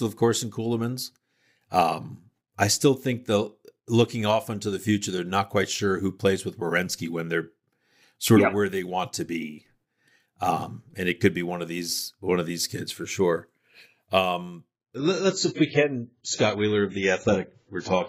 of Corson Ceulemans. Um, I still think the looking off into the future, they're not quite sure who plays with Werenski when they're sort of where they want to be. Um, and it could be one of these one of these kids for sure. Um, let, us if we can, Scott Wheeler of the Athletic, we're talking